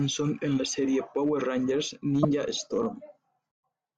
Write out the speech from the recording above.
Hanson en la serie Power Rangers Ninja Storm.